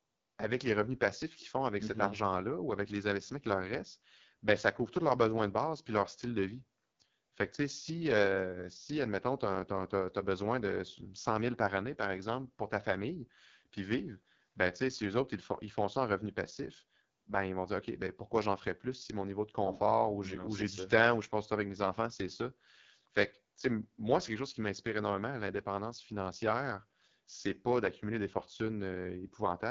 avec les revenus passifs qu'ils font avec cet mmh argent-là ou avec les investissements qui leur restent, ben, ça couvre tous leurs besoins de base puis leur style de vie. Fait que, tu sais, si, euh, si, admettons, tu as, besoin de 100 000 par année, par exemple, pour ta famille, puis vivre, ben, tu sais, si eux autres, ils font, ils font ça en revenu passif, ben, ils vont dire, OK, ben, pourquoi j'en ferais plus si mon niveau de mmh. confort, ou j'ai du temps, ou je passe du temps avec mes enfants, c'est ça. Fait que, tu sais, moi, c'est quelque chose qui m'inspire énormément, l'indépendance financière c'est pas d'accumuler des fortunes euh, épouvantables,